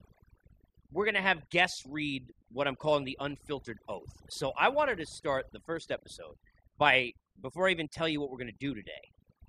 we're going to have guests read what I'm calling the unfiltered oath. So I wanted to start the first episode by, before I even tell you what we're going to do today